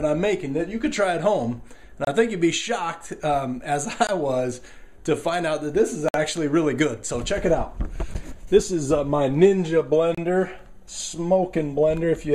I'm making that you could try at home. And I think you'd be shocked, um, as I was, to find out that this is actually really good. So check it out. This is uh, my Ninja Blender smoking blender if you